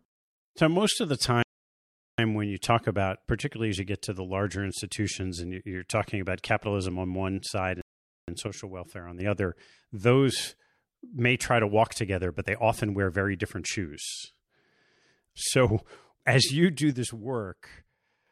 So, most of the time, when you talk about, particularly as you get to the larger institutions and you're talking about capitalism on one side and social welfare on the other, those may try to walk together, but they often wear very different shoes. So, as you do this work,